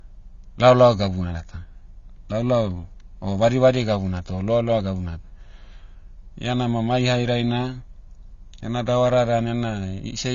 laolao gabunata. Laolao, o vadivadi gabunat o loaloa gabunat. Ia nama mai hairaina, ena davara dan ena,